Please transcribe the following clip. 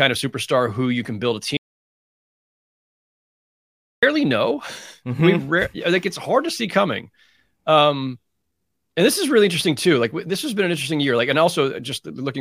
kind of superstar who you can build a team rarely know mm-hmm. we rare like it's hard to see coming um and this is really interesting too like this has been an interesting year like and also uh, just looking